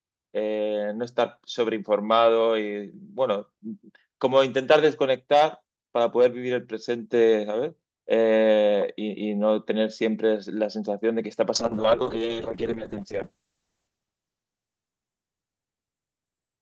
eh, no estar sobreinformado y, bueno, como intentar desconectar para poder vivir el presente, ¿sabes? Eh, y, y no tener siempre la sensación de que está pasando algo que requiere mi atención.